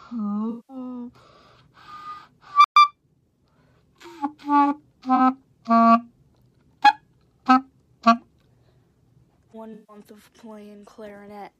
One month of playing clarinet.